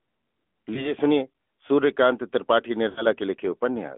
सुनिए सूर्यकांत त्रिपाठी निराला के लिखे उपन्यास